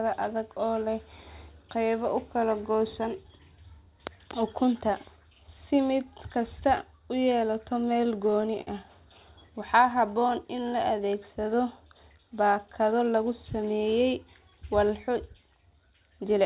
adag oo leh qaybo u kala goosan ukunta si mid kastaa u yeelato meel gooni ah. Waxaa habboon in la adeegsado baakado laga sameeyey walxo